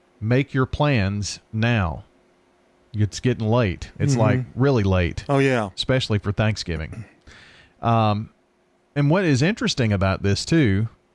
make your plans now. It's getting late. It's mm-hmm. like really late. Oh, yeah. Especially for Thanksgiving. Um, and what is interesting about this, too,